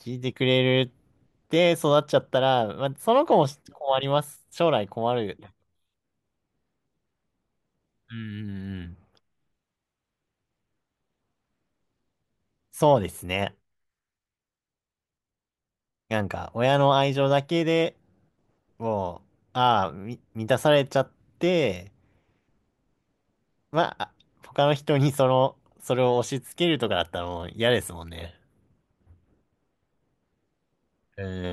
いてくれるって育っちゃったら、まあ、その子も困ります。将来困る。うんうんうん。そうですね。なんか、親の愛情だけでもう、ああ、み満たされちゃって、まあ、他の人にその、それを押し付けるとかだったらもう嫌ですもんね。う